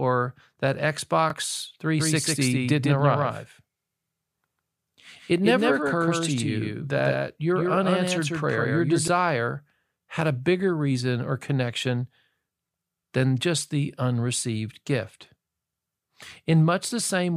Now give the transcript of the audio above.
or that Xbox 360 didn't arrive. It never occurs to you that your unanswered prayer, your desire, had a bigger reason or connection than just the unreceived gift. In much the same